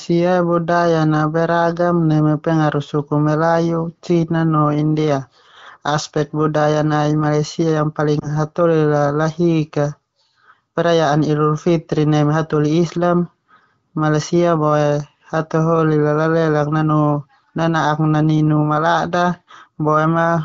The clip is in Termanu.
Malaysia ia budaya a beragam neme pengaruh suku melayu, cina no india. Aspek budaya nai malaysia yang paling hataholi a lahik a perayaan idul fitri neme hataholi islam. Malaysia boe hataholi a lalelak nanu nana'ak nininuk malada, boema